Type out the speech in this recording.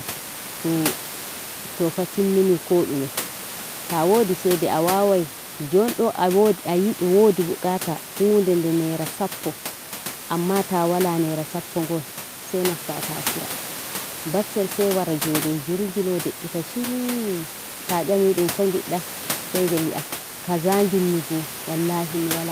too too fa timmini ko dume. taa wodi shede a wawai jondi awodi yidi wodi bugata hunde nde nera sappo amma ta wala sappo ndel sai nasta taakura baccel sai wara jeydo jungirno de'ita shiru taa nyamidum ko ngidda sai ngel yi'ah kaza ngimmi bo wallahi miwala